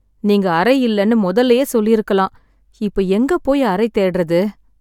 நீங்க அறை இல்லைன்னு முதல்லயே சொல்லிருக்கலாம், இப்ப எங்க போய் அறை தேடுறது?